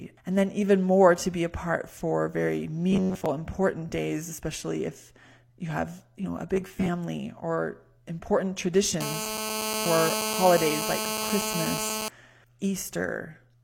and then even more to be apart for very meaningful, important days, especially if you have, you know, a big family or important traditions for holidays like Christmas, Easter,